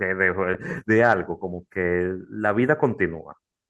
que de, de algo, como que la vida continúa.